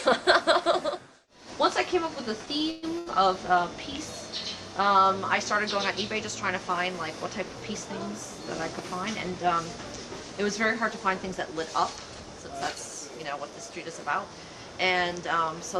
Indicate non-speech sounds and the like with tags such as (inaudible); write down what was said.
that. (laughs) Once I came up with the theme of uh, peace um, I started going on eBay just trying to find like what type of peace things that I could find, and um, it was very hard to find things that lit up, since that's you know what the street is about. And um, so